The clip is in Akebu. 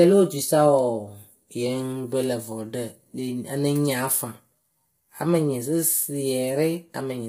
lo otuisa wɔɔ, yɨŋ pǝ lǝ̈ vɔɖǝ, le a nɨŋ nyɩŋ a faŋ. Áa mɨ nyɩŋ sɨsiɛrɩ, áa mɨ